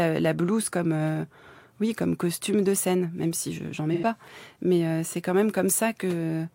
la, la blouse comme, euh, oui, comme costume de scène, même si je j'en mets pas. Mais euh, c'est quand même comme ça que,